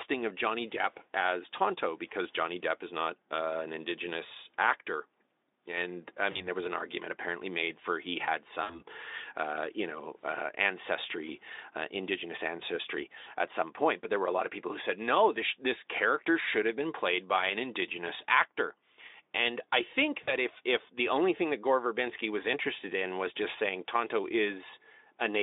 of Johnny Depp as Tonto because Johnny Depp is not uh, an indigenous actor. And I there was an argument apparently made for he had some, uh, you know, uh, ancestry, uh, indigenous ancestry at some point. But there were a lot of people who said, no, this, this character should have been played by an indigenous actor. And I think that if, if the only thing that Gore Verbinski was interested in was just saying Tonto is a Native